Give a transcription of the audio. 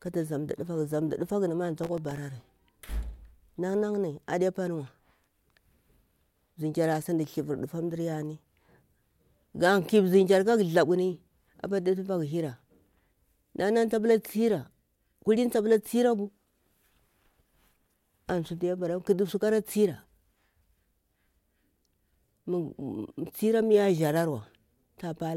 Kata zantu ɗafaga antu takwa barari nan nani ade pani wa mzinkyar a siɗu thivir dufa mdar yari ga ki zinkyar kara thabuni apa luktu dufagah hira, kuhina ta pila tsi a ƙatu subu kara tsira, tsira mi ya zarawa antu fa palaga